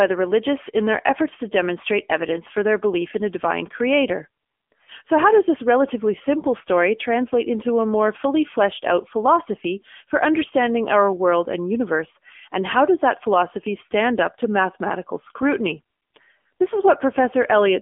by the religious in their efforts to demonstrate evidence for their belief in a divine creator. So, how does this relatively simple story translate into a more fully fleshed out philosophy for understanding our world and universe? And how does that philosophy stand up to mathematical scrutiny? This is what Professor Elliot